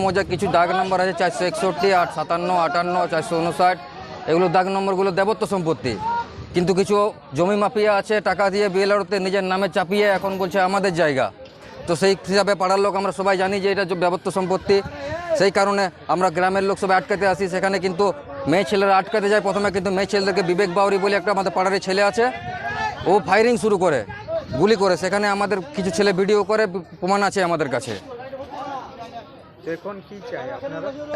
মোজা কিছু দাগ নম্বর আছে চারশো একষট্টি আট সাতান্ন আটান্ন চারশো উনষাট এগুলো দাগ নম্বরগুলো দেবত্ব সম্পত্তি কিন্তু কিছু জমি মাফিয়া আছে টাকা দিয়ে বিএলআরতে নিজের নামে চাপিয়ে এখন বলছে আমাদের জায়গা তো সেই হিসাবে পাড়ার লোক আমরা সবাই জানি যে এটা ব্যবত্ব সম্পত্তি সেই কারণে আমরা গ্রামের লোক সবাই আটকাতে আসি সেখানে কিন্তু মেয়ে ছেলেরা আটকাতে যায় প্রথমে কিন্তু মেয়ে ছেলেদেরকে বিবেক বাউরি বলে একটা আমাদের পাড়ারে ছেলে আছে ও ফায়ারিং শুরু করে গুলি করে সেখানে আমাদের কিছু ছেলে ভিডিও করে প্রমাণ আছে আমাদের কাছে